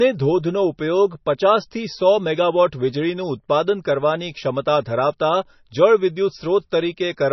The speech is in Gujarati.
ધોધનો ઉપયોગ પચાસથી સો મેગાવોટ વીજળીનું ઉત્પાદન કરવાની ક્ષમતા ધરાવતા જળવિદ્યુત સ્રોત તરીકે